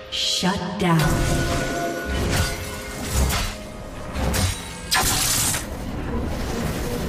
down.